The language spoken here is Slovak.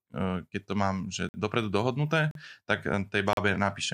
e, keď to mám že dopredu dohodnuté, tak e, tej babe napíšem,